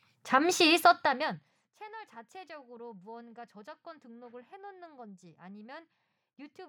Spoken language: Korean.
잠시 썼다면 채널 자체적으로 무언가 저작권 등록을 해놓는 건지 아니면 유튜브에